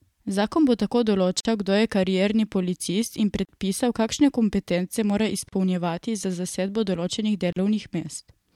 Zakon bo tako določal, kdo je karierni policist, in predpisal, kakšne kompetence mora izpolnjevati za zasedbo določenih delovnih mest.